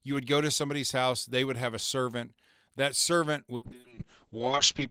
you would go to somebody's house, they would have a servant. That servant would then wash